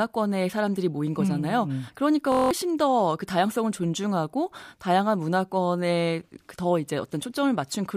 문화권의 사람들이 모인 거잖아요. 그러니까 훨씬 더 그 다양성을 존중하고 다양한 문화권에 더 이제 어떤 초점을 맞춘